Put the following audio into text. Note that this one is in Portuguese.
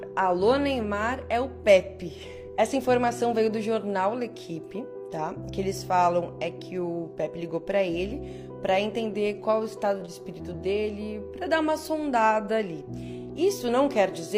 Alô, Neymar, é o Pepe. Essa informação veio do jornal L'Equipe, tá? Que eles falam é que o Pepe ligou para ele para entender qual o estado de espírito dele, para dar uma sondada ali. Isso não quer dizer